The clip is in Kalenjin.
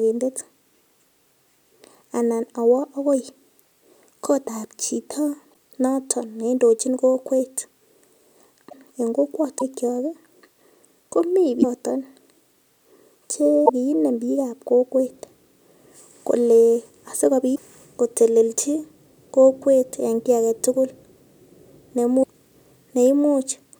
anan awo akoi koot ap chito noton neindochin kokwet eng kokwotunwek cho komi choton che kiinem piik ap kokwet kole asikopit kotelelchi kokweet eng kiy agetugul neimuch